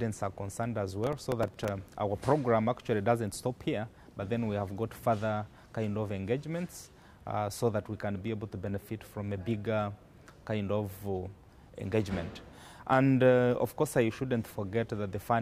are concerned as well so that our program actually doesn't stop here, but then we have got further kind of engagements uh, so that we can be able to benefit from a bigger kind of uh, engagement. And uh, of course, I shouldn't forget that the funding